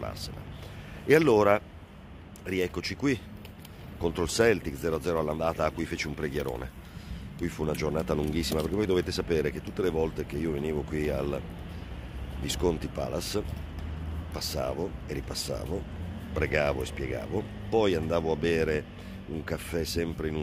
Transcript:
l'Arsenal. E allora, rieccoci qui, contro il Celtic 0-0 all'andata a cui feci un preghierone. Qui fu una giornata lunghissima, perché voi dovete sapere che tutte le volte che io venivo qui al Visconti Palace, passavo e ripassavo pregavo e spiegavo, poi andavo a bere un caffè sempre in